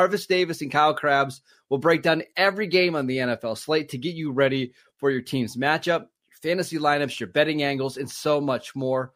Jarvis Davis, and Kyle Crabbs will break down every game on the NFL slate to get you ready for your team's matchup, your fantasy lineups, your betting angles, and so much more.